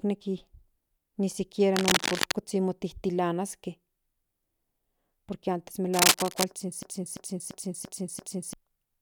neki ni siquiera non ni por kuzhi motilanasske por que antes kuakualzhin se